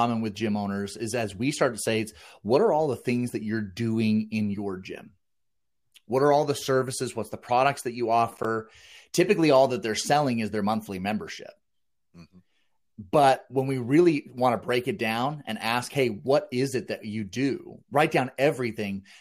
common with gym owners is as we start to say it's what are all the things that you're doing in your gym what are all the services what's the products that you offer typically all that they're selling is their monthly membership mm-hmm. But when we really want to break it down and ask, hey, what is it that you do? Write down everything.